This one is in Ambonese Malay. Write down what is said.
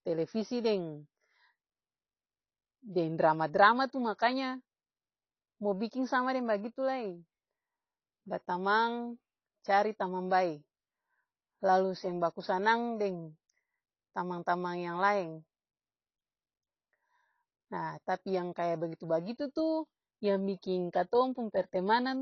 televisi deng drama-drama tuh makanya mo biking sama deng bagitu lai. Batamang cari tamang bae lalu seng baku sanang deng tamang-tamang yang laeng. Nah yang bagitu-bagitu tuh yang biking katong pung pertemanan